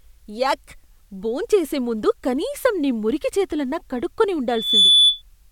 యాక్! భోంచేసే ముందు కనీసం నీ మురికి చేతులన్నా కడుక్కుని ఉండాల్సింది.